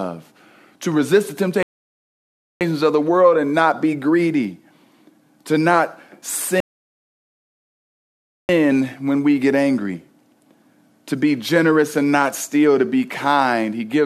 love, to resist the temptations of the world and not be greedy, to not sin when we get angry to be generous and not steal, to be kind. He gives